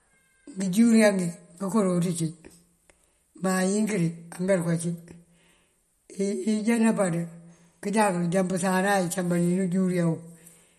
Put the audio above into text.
Ngëjúriya ngí ngëko doon cí má yinkiri anga ruka cí. Ijá nampaţ këjá kul jampësana icambanina ujuriya wuŋ